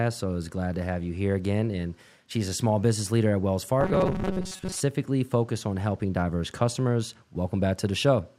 so I was glad to have you here again. And she's a small business leader at Wells Fargo who is specifically focused on helping diverse customers. Welcome back to the show.